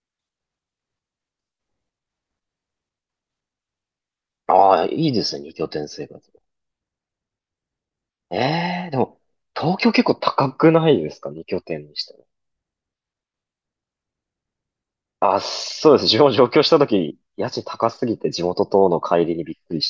ああ、いいですね、二拠点生活。ええでも、東京結構高くないですか二拠点にして。あ、そうですね。自分も上京した時に、家賃高すぎて地元との乖離にびっくりし